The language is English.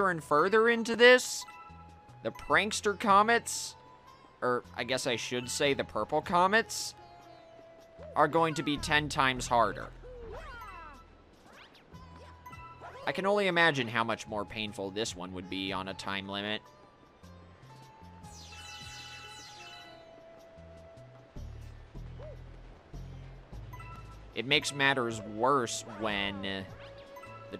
and further into this, the prankster comets, or I guess I should say the purple comets, are going to be 10 times harder. I can only imagine how much more painful this one would be on a time limit. It makes matters worse when uh, the